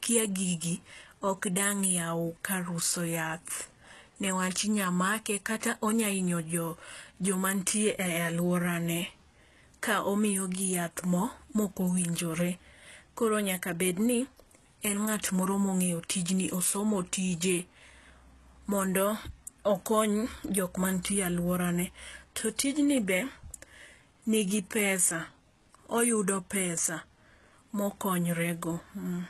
kia gigi ok dang' yaw kar uso yath newach, inya make kata onya inyo jo jomantie e aluorane ka omiyo gi yath mokowinjore. koro nyaka bed ni en ng'at moro mong'eyo tijni osomo tije mondo okony jok mantie e aluorane. To tijni ber nigi pesa oyudo pesa mokonyre go.